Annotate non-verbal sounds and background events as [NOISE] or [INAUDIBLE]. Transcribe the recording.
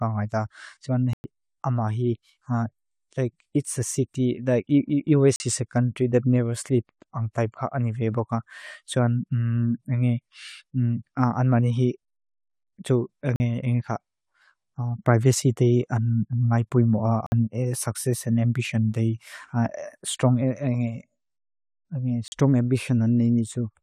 ka ngay ta. Chun, hi, it is a city, like U.S. is a country that never sleeps, type ka, ani vebo ka. Chuan, [HESITATION] angani, anmani hi, chung, angani ka, [HESITATION] privacy dey, [HESITATION] ang ngay puimua, ang success and ambition dey, [HESITATION] strong, angani, strong ambition anini chung.